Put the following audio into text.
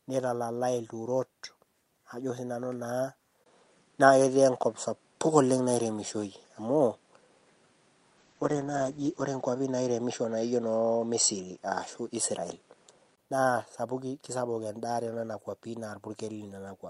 neitalalae ilturot ajo sinanu naa, naa ketii enkop sapuk oleng nairemishoi amu ore naaji ore inkuapi nairemisho naijio inoo misiri ashu Israel naa sapuki kisapuk endaa tenena kuapi naa irpurkeli nana kuapi